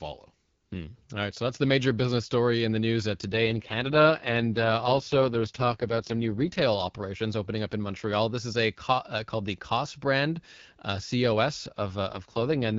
follow? Hmm. All right, so that's the major business story in the news today in Canada, and uh, also there's talk about some new retail operations opening up in Montreal. This is a co- uh, called the COS brand, uh, COS of, uh, of clothing, and